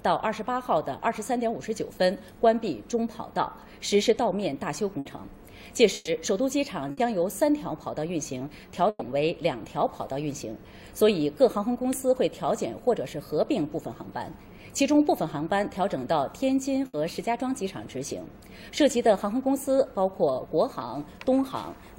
到二十八号的二十三点五十九分关闭中跑道，实施道面大修工程。届时，首都机场将由三条跑道运行调整为两条跑道运行，所以各航空公司会调减或者是合并部分航班，其中部分航班调整到天津和石家庄机场执行。涉及的航空公司包括国航、东航、